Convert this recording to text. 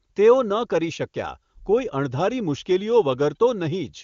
તેઓ ન કરી શક્યા. કોઈ અણધારી મુશ્કેલીઓ વગર તો નહીં જ.